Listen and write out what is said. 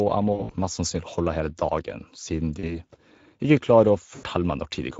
Og jeg må mest sannsynlig holde av hele dagen siden ikke klarer å fortelle meg når tid de